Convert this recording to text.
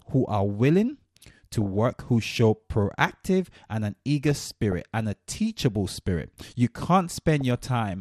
who are willing to work who show proactive and an eager spirit and a teachable spirit. You can't spend your time